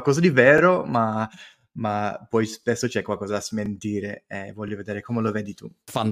qualcosa di vero, ma ma poi spesso c'è qualcosa da smentire e voglio vedere come lo vedi tu.